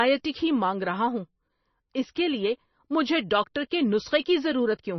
Biotic ہی مانگ رہا ہوں! اس کے لیے مجھے ڈاکٹر کے نسخے کی ضرورت کیوں